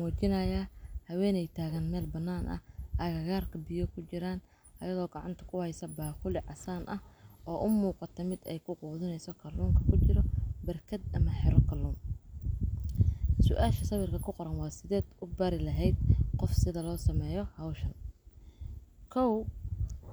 muujinayaa haweeynaya taaganmeel banaan ah agagaarka biyo ku jiraan adagoo gacanta ku hayso baah kulic asaan ah oo un muuqatimid ay ku quuduneyso kaluunka ku jiro barkaad ama xero kaloon. Su'aasha sawirka ku qoran waad sideed u bari lahayd qofsado loo sameeyo hawshan.